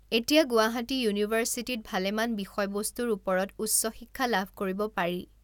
এতিয়া গুৱাহাটী ইউনিভাৰ্ছিটিত ভালেমান বিষয় বস্তুৰ ওপৰত উচ্চ শিক্ষা লাভ কৰিব পাৰি